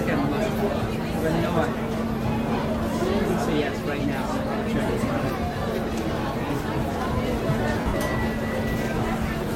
I am uh, But no, I what? can say yes right now.